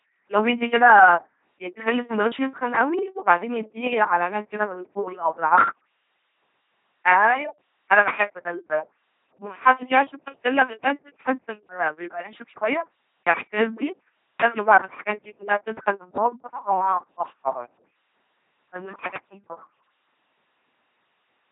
اللي هو بيدي كده ي- تخلي السندوتش يسخن قوي وبعدين يديه علامات كده بالطول او بالعرض ايوه انا بحب ده ال- وبتحط فيه عيش التورتيلا بالذات بتحس ان بيبقى ناشف شويه يعني كريسبي تاكله بقى بالحاجات دي كلها بتسخن من جوه بيبقى طعمها تحفه برضه ده من الحاجات اللي بتبقى-